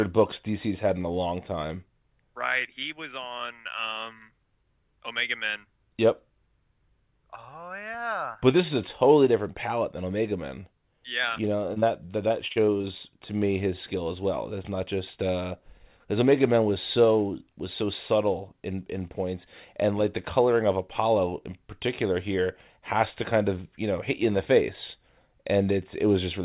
books DC's had in a long time. Right, he was on um, Omega Men. Yep. Oh yeah. But this is a totally different palette than Omega Men. Yeah. You know, and that that, that shows to me his skill as well. That's not just uh, because Omega Men was so was so subtle in in points, and like the coloring of Apollo in particular here has to kind of you know hit you in the face, and it's it was just really